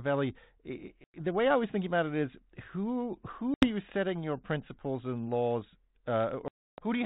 Machiavelli, the way I was thinking about it is who who you setting your principles and laws, uh, or, who do you